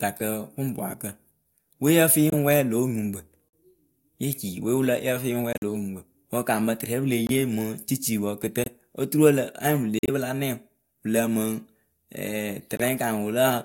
kɨtakǝ pʊŋpwakǝ We yǝ fɨ yɨŋ wɛ lǒ nyuŋkpǝ eci we yǝ fɨ yɨŋ wɨlǝ wɛ lǒ nyuŋkpǝ wɨ kaamǝ tɨrɛ pɨle yee mɨŋ ciciwǝ kɨtǝ oturu ǝlǝ anyɩŋ pɨle pɨ la nɛŋ. wɨ lǝ mɨŋ tɨrɛŋ kanyɩŋ wɨlǝ